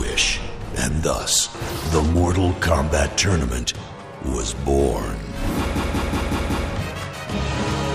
wish, and thus, the Mortal Kombat Tournament was born.